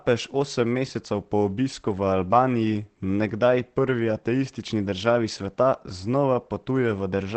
Papež osem mesecev po obisku v Albaniji, nekdaj prvi ateistični državi sveta, znova potuje v